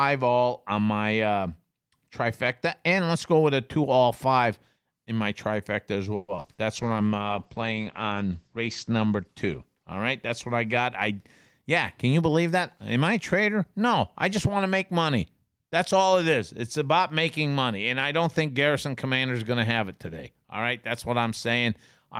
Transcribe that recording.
all on my uh, trifecta. And let's go with a 2 all 5 in my trifecta as well. That's what I'm uh, playing on race number two. All right. That's what I got. I. Yeah, can you believe that? Am I a trader? No, I just want to make money. That's all it is. It's about making money. And I don't think Garrison Commander is going to have it today. All right. That's what I'm saying.